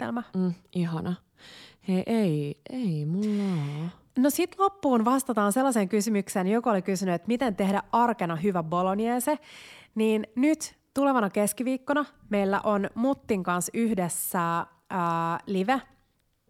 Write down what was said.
Mm, ihana. Hei, ei, ei mulla No sit loppuun vastataan sellaiseen kysymykseen, joka oli kysynyt, että miten tehdä arkena hyvä bolognese. Niin nyt tulevana keskiviikkona meillä on Muttin kanssa yhdessä ää, live